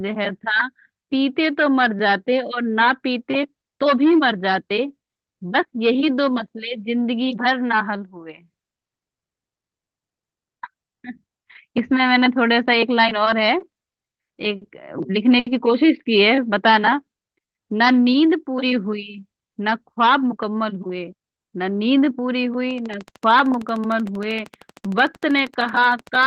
जहर था पीते तो मर जाते और ना पीते तो भी मर जाते बस यही दो मसले जिंदगी भर ना हल हुए इसमें मैंने थोड़ा सा एक लाइन और है एक लिखने की कोशिश की है बताना ना नींद पूरी हुई ना ख्वाब मुकम्मल हुए ना नींद पूरी हुई ना ख्वाब मुकम्मल हुए वक्त ने कहा काश